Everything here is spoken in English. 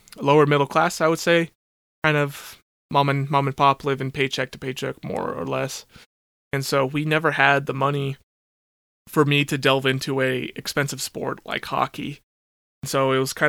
lower middle class, I would say, kind of mom and mom and pop living paycheck to paycheck more or less, and so we never had the money for me to delve into a expensive sport like hockey, and so it was kind